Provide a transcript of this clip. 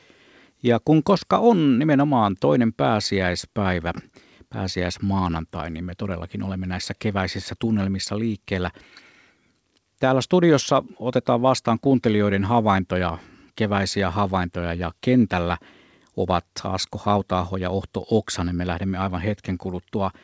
Ja kun koska on nimenomaan toinen pääsiäispäivä, pääsiäismaanantai, niin me todellakin olemme näissä keväisissä tunnelmissa liikkeellä. Täällä studiossa otetaan vastaan kuuntelijoiden havaintoja, keväisiä havaintoja ja kentällä – ovat Asko Hautaaho ja Ohto Oksanen. Me lähdemme aivan hetken kuluttua